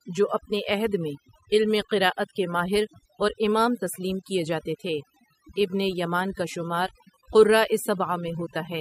جو اپنے عہد میں علم قرأت کے ماہر اورامام تسلیم کئے جاتے تھے، ابن یمان کا شمار قراء سبعہ میں ہوتا ہے۔